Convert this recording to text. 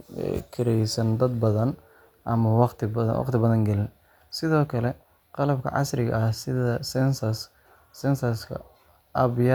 kireysan dad badan ama waqti badan gelin. Sidoo kale, qalabka casriga ah sida sensors, app-yada